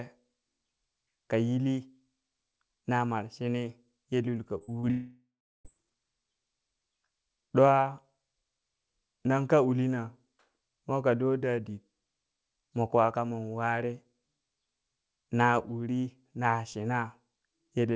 ka yili na mar shini ye lul ka uri, ɗwa nanka ulina monka lo dadit mo kwa kamon wari na uri na shina yel